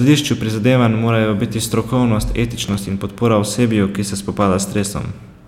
središču prizadevanj morajo biti strokovnost, etičnost in podpora osebju, ki se spopada s stresom.